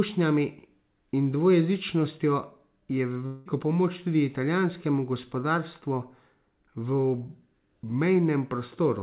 izkušnjami in dvojezičnostjo je v veliko pomoč tudi italijanskemu gospodarstvu v obmejnem prostoru.